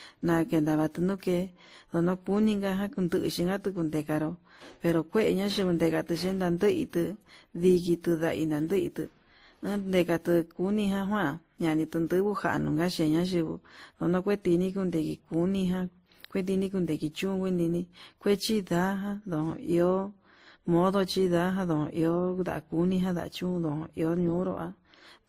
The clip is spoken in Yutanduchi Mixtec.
nakendatu nuke'e kuenun kuni ngajan kunduxhi natun kundekaró pero kueña tayenga tuu yen ndanduintu ndijitu ñanda nanduituu nadekatuu kuñi ñajuan ñani tundungu januu já ñaxheña yinguu onokuentini ode'í kuni ján kuetini kundeki chún kuentini vechi da'ajan no iho modo chinda ján no iho vinda'a kudika ndachiudu iho ñunru ha